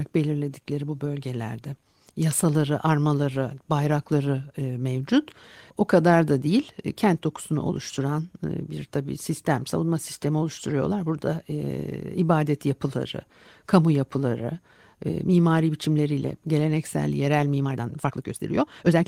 belirledikleri bu bölgelerde yasaları, armaları, bayrakları e, mevcut. O kadar da değil. E, kent dokusunu oluşturan e, bir tabii sistem, savunma sistemi oluşturuyorlar. Burada e, ibadet yapıları, kamu yapıları, e, mimari biçimleriyle geleneksel yerel mimardan farklılık gösteriyor. Özellikle Akdeniz